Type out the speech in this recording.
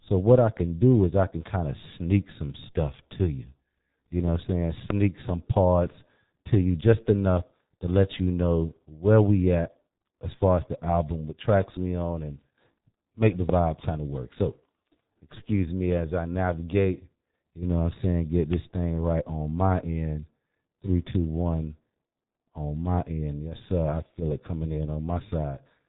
So what I can do is I can kind of sneak some stuff to you. You know what I'm saying? Sneak some parts to you just enough to let you know where we at as far as the album, what tracks we on, and make the vibe kind of work. So, excuse me as I navigate, you know what I'm saying, get this thing right on my end. Three, two, one on my end. Yes, sir. I feel it coming in on my side.